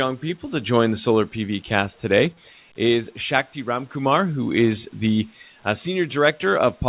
young people to join the Solar PV cast today is Shakti Ramkumar, who is the uh, Senior Director of